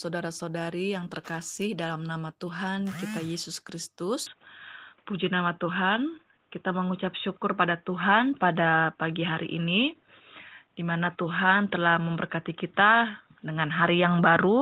Saudara-saudari yang terkasih dalam nama Tuhan kita Yesus Kristus. Puji nama Tuhan, kita mengucap syukur pada Tuhan pada pagi hari ini di mana Tuhan telah memberkati kita dengan hari yang baru.